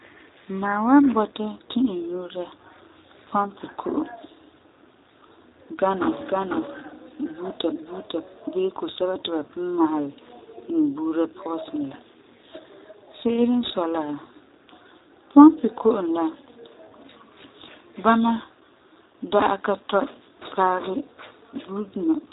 Mam wan bɔta ti n nyuura pɔmpi ko'om gana buuta bii kosɛba ti ba pugum maalɛ iŋɛ buura pɔɔsin la. Se'ere n sɔi la, pɔmpi ko'om la bãma da'a ka tɔi paɛ buuduma